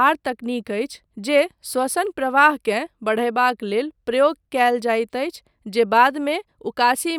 आर तकनीक अछि जे श्वसन प्रवाहकेँ बढ़यबाक लेल प्रयोग कयल जाइत अछि जे बादमे उकासीमे